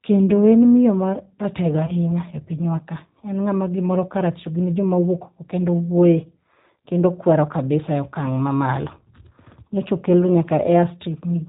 kedno en miyo maratego ahinya e pinywa ka. En ng'ama gimor karach togin e joma wuok oko kendo wuoye, kendo kwero kabisa e okang' mamalo. Nyochokelo nyaka airstrip Migori